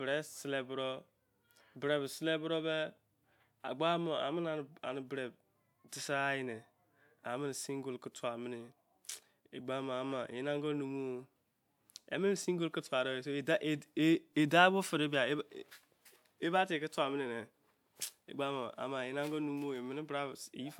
bede selei bofemo. Enai bede dis aha ye amene singe ke fuamene, egba ama. ene engo numu. 6. e dan ke